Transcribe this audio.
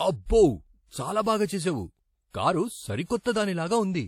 అబ్బో! చాలా బాగా చేసావు. కారు సరికొత్త దానిలాగా ఉంది.